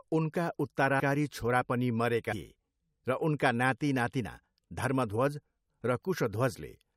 उनका उत्तराधिकारी छोरा पनि मरेका थिए, र उनका नाति नातिना, धर्मध्वज र कुशध्वजले